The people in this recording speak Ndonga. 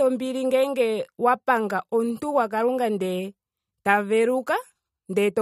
ombili ngele wa panga omuntu wa panga omuntu gwa kalunga ndele ta yeluka. ndele